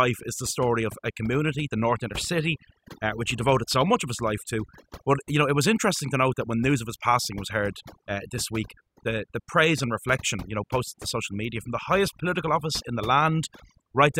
life is the story of a community, the North Inner City, uh, which he devoted so much of his life to. But you know, it was interesting to note that when news of his passing was heard uh, this week, the the praise and reflection, you know, posted to social media from the highest political office in the land, right